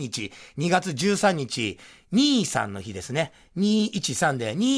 日、2月13日、23の日ですね。213で